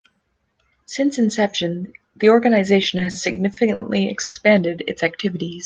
Since inception, the organization has significantly expanded its activities.